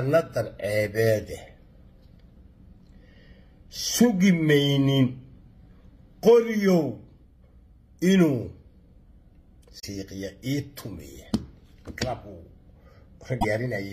sannadan ceebeede sugi maynin qoryow inuu siiqya ii tumiya club diyaarinayay